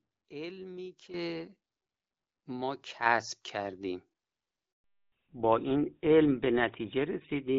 علمی که ما کسب کردیم با این علم به نتیجه رسیدیم